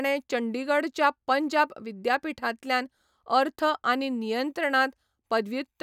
ताणें चंडीगढच्या पंजाब विद्यापीठांतल्यान अर्थ आनी नियंत्रणांत पदव्युत्तर